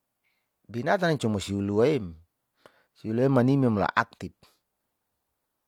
binatan cuma siluam manimyam la aktip